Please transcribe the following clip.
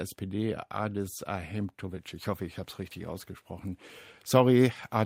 SPD, Adis Ahemtovic, ich hoffe, ich habe es richtig ausgesprochen. Sorry,